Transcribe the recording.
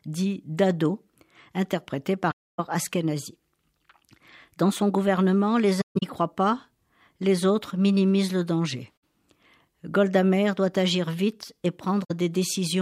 dit Dado, interprété par Askenazi. Dans son gouvernement, les uns n'y croient pas, les autres minimisent le danger. Goldamer doit agir vite et prendre des décisions